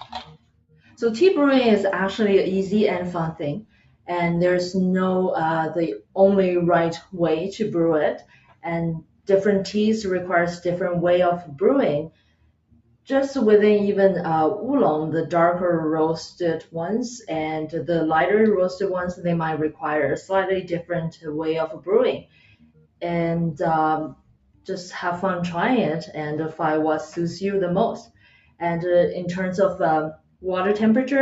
So tea brewing is actually an easy and fun thing and there's no uh, the only right way to brew it and different teas requires different way of brewing just within even uh, oolong, the darker roasted ones and the lighter roasted ones, they might require a slightly different way of brewing. And um, just have fun trying it and find what suits you the most. And uh, in terms of um, water temperature